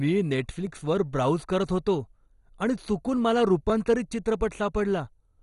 मी नेटफ्लिक्सवर ब्राउझ करत होतो आणि चुकून मला रुपांतरीत चित्रपट सापडला.